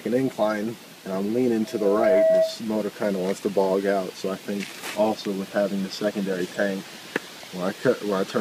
an incline and I'm leaning to the right. This motor kind of wants to bog out, so I think also with having the secondary tank, when I, cut, when I turn